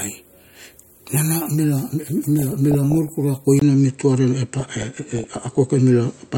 na na mila mila mur kurue a koina mitua e e kokoe hap